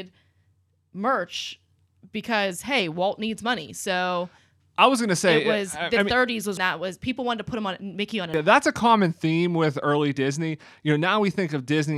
merch because hey, Walt needs money. So I was gonna say it eh, was I, the I mean, 30s was that was people wanted to put him on Mickey on a Yeah, that's a common theme with early Disney. You know, now we think of Disney